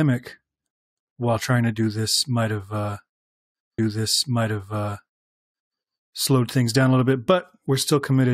while trying to do this might have uh, slowed things down a little bit, but we're still committed.